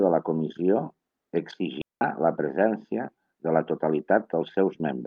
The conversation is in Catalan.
de la comissió exigirà la presència de la totalitat dels seus membres.